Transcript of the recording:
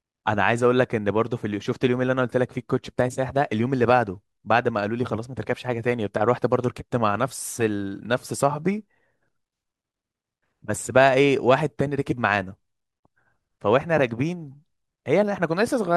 انا عايز اقول لك ان برضه في اليو... شفت اليوم اللي انا قلت لك فيه الكوتش بتاعي سايح ده اليوم اللي بعده بعد ما قالوا لي خلاص ما تركبش حاجه تانية بتاع رحت برضه ركبت مع نفس ال... نفس صاحبي بس بقى ايه واحد تاني ركب معانا فواحنا راكبين هي اللي احنا كنا لسه